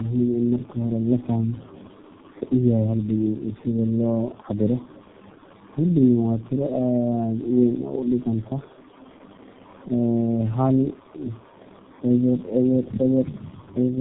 muhiim in marka hore la fahmo waxa uu yahay hal bilyan iyo sida loo cabbiro. Hal bilyan waa tiro aad u weyn oo u dhiganta